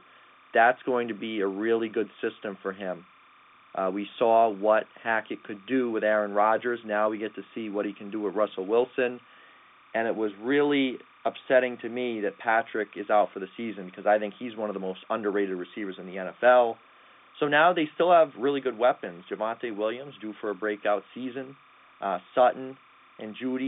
that's going to be a really good system for him. Uh, we saw what Hackett could do with Aaron Rodgers. Now we get to see what he can do with Russell Wilson. And it was really upsetting to me that Patrick is out for the season because I think he's one of the most underrated receivers in the NFL. So now they still have really good weapons. Javonte Williams due for a breakout season. Uh, Sutton and Jeudy.